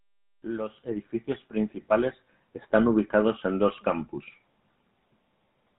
Los edificios principales están ubicados en dos campus.